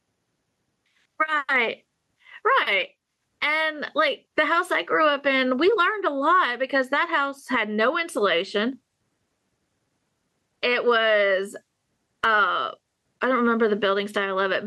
Right. Right. And like the house I grew up in, we learned a lot because that house had no insulation. It was uh I don't remember the building style of it,